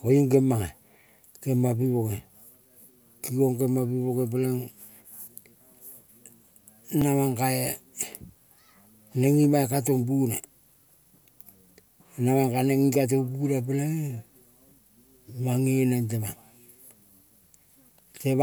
Koiung kemanga kema pi boge, kingong kema pi boge peleng namang kae neng ima katompuna. Namang kaneng ikatompuna peleing mange neng temang, temang